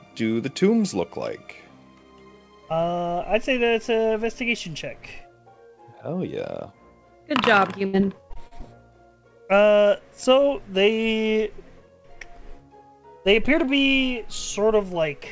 do the tombs look like? Uh, I'd say that's an investigation check. Hell yeah. Good job, human. Uh, so they they appear to be sort of like